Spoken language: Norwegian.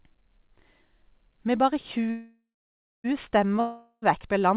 Med bare 20 stemmers overvekt ble